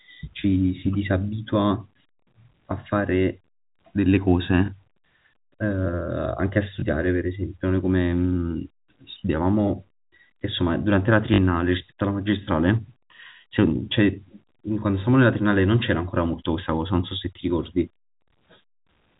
ci si disabitua a fare delle cose eh, anche a studiare, per esempio, noi come mh, studiavamo, insomma, durante la triennale rispetto alla magistrale, se- cioè, quando stavamo nella triennale non c'era ancora molto questa cosa, non so se ti ricordi,